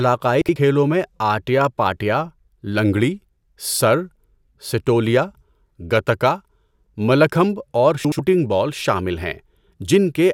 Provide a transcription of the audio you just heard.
علاقائی کھیلوں میں آٹیا پاٹیا، لنگڑی، سر، سیٹولیا، گٹکا، ملاکھمب اور شوٹنگ بال شامل ہیں جن کے